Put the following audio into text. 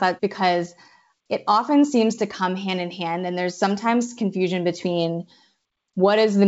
that because it often seems to come hand in hand, and there's sometimes confusion between what is the